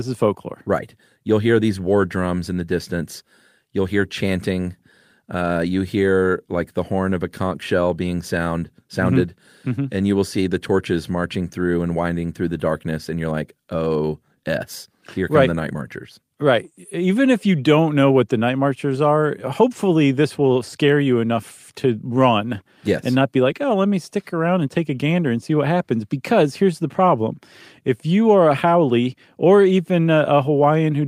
this is folklore. Right. You'll hear these war drums in the distance. You'll hear chanting uh, you hear like the horn of a conch shell being sound sounded, mm-hmm. mm-hmm. and you will see the torches marching through and winding through the darkness, and you're like, "Oh, s, here come right. the night marchers." Right. Even if you don't know what the night marchers are, hopefully this will scare you enough to run. Yes. And not be like, oh, let me stick around and take a gander and see what happens. Because here's the problem if you are a haole or even a, a Hawaiian who